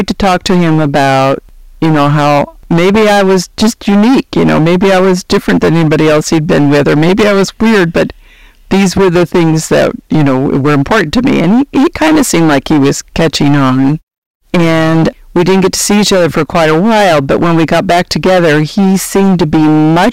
to talk to him about you know how maybe I was just unique, you know, maybe I was different than anybody else he'd been with, or maybe I was weird, but these were the things that, you know, were important to me. And he, he kind of seemed like he was catching on. And we didn't get to see each other for quite a while, but when we got back together, he seemed to be much